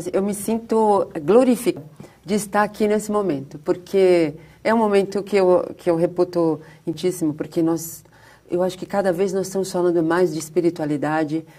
assim, eu me sinto glorificada de estar aqui nesse momento, porque é um momento que eu, que eu reputo importantíssimo, porque nós, eu acho que cada vez nós estamos falando mais de espiritualidade,